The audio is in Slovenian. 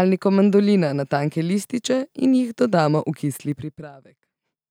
rezalnikom mandolina na tanke lističe in jih dodamo v kisli pripravek.